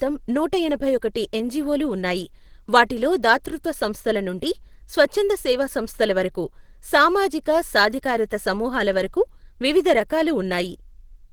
నూట ఎనభై ఒకటి ఎన్జీఓలు ఉన్నాయి, వాటిలో దాతృత్వ సంస్థల నుండి, స్వచ్ఛంద సేవా సంస్థల వరకు, సామాజిక సాధికారత సమూహాల వరకు వివిధ రకాలు ఉన్నాయి.